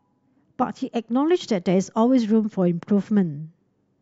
but he acknowledged that there is always room for improvement